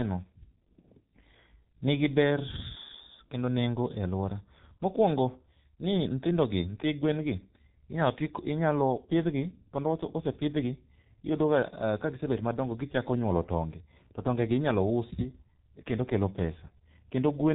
gweno nigi ber kendo nengo e aluora. Mokuongo ni nyithindo gi, nyithi gwen gi inya tii, inyalo pidhgi kendo ka osepidhgi iyudo ka gisebet madongo to gichako nyuolo tonge to tonge gi inyalo usi kendo kelo pesa. Kendo gwen